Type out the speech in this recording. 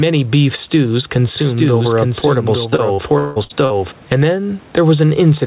many beef stews consumed over a portable stove. And then there was an incident